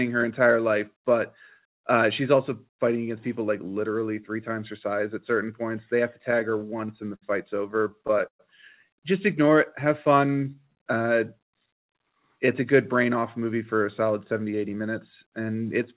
her entire life, but uh, she's also fighting against people like literally three times her size at certain points. They have to tag her once and the fight's over, but just ignore it. Have fun. Uh, it's a good brain off movie for a solid 70, 80 minutes, and it's